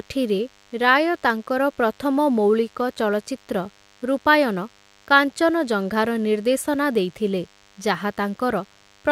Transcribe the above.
ବାଷଠିରେ ରାୟ ତାଙ୍କର ପ୍ରଥମ ମୌଳିକ ଚଳଚ୍ଚିତ୍ର ରୂପାୟନ କାଞ୍ଚନଜଙ୍ଘାର ନିର୍ଦ୍ଦେଶନା ଦେଇଥିଲେ, ଯାହା ତାଙ୍କର